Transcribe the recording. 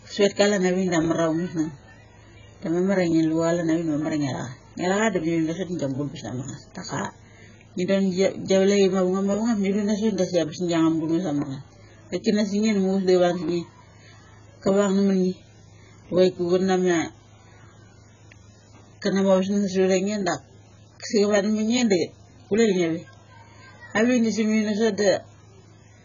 Savet ka chalan avik da amar ava musnung. Da mamar a ngi lu cha chalan avik da ngia tha cha. Ngia tha cha da nsaot da gia mugun bes nasot da amar ngus. Daka ngi don gia vlek achi mava ngnung, ma vangnung, mi thu nasot dasik am nga bes na giang nga mugun bes ma mar ngus. Ti kana sang nge muchus da cha vung sung nge. Kavung nam munge du chuaiku chan na ma, kana mi ava snung sa vang ne dak si cha vung nam ma nge da kulel nge ve. Avik dasik mi thu na sot dasik a.